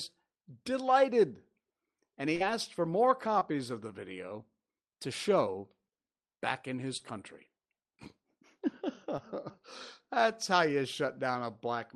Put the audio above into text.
delighted, and he asked for more copies of the video to show back in his country. That's how you shut down a blackmailer.